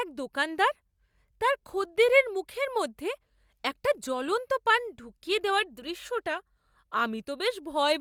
এক দোকানদার তার খদ্দেরের মুখের মধ্যে একটা জ্বলন্ত পান ঢুকিয়ে দেওয়ার দৃশ্যটা আমি তো বেশ ভয়ে